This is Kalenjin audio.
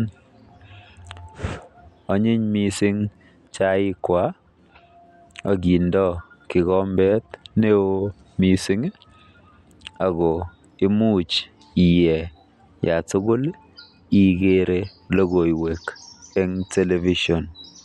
onyiny mising chaik kwak ak kindo kigombet neo mising ago imuch iye yatugkuligere lokoiywek en television